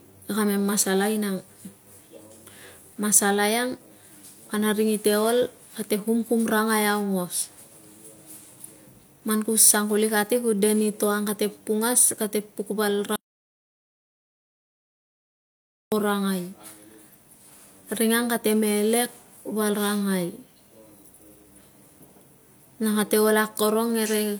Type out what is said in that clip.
kamem masalai nang. Masalai ang kana ring ite ol kate kumkum rangai aungos. Man ku sang kuli kati ku de ni to ang kate pungas kate puk val korangai. Ring ang kate melek val rangai na kate ol akorong ngere